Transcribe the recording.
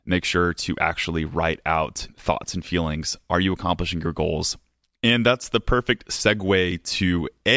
make sure to actually write out thoughts and feelings. Are you accomplishing your goals? And that's the perfect segue to